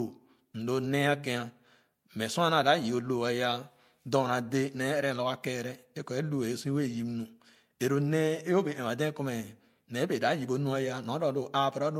m lo ne a kèn ma sor a naa dap yii o loo ah dorna dɛɛ nee ɛrɛ na lorgor a kɛɛrɛ kɔ é hia é si wɛɛ yip nu é lo nee é o bee ɛmama dee kɔ ma ma bee dap yip o nu aya nor nua bee a lo o aa buro a loo